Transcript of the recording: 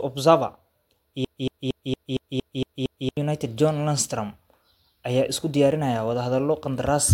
Observer) United John Lundstram ayaa isku diyaarinaya wadahadalo qandaraas